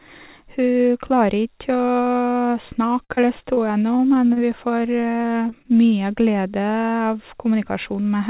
Hun klarer itj å snakke eller stå ennå, men vi får mye glede av kommunikasjonen med